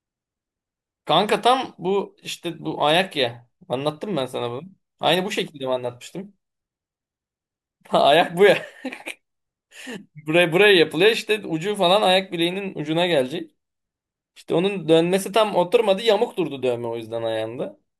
Kanka tam bu işte bu ayak ya. Anlattım ben sana bunu. Aynı bu şekilde mi anlatmıştım? Ayak bu Buraya, buraya yapılıyor işte ucu falan ayak bileğinin ucuna gelecek. İşte onun dönmesi tam oturmadı yamuk durdu dövme o yüzden ayağında.